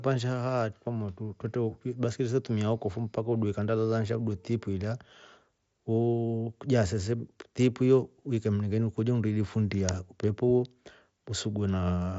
pansha haa kwamotru kwete, baiskeli se tumia okofu mpaka udue ikanda lilya lansha udue tipuu ilya ujase se tipu yoo uikye mringeni ukolye kuulifundiaa upepo wo usugue naaa